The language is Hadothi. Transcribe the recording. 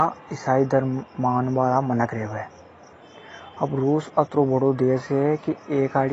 धर्म का लोग ज्यादा रेवे। रूस अतरो बड़ों देश है के एकाडी़